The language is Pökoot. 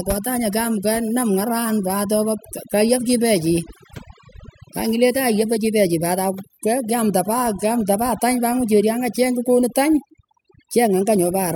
akwatanyah kyam k kenam aran pat toh kayap chin peaechih tangkiletagh yepechi peaechi pat akei kyamtah pah kyamtah pagha tany pat kunguh weryangah cheng kikonuh tany cheng angah nyupah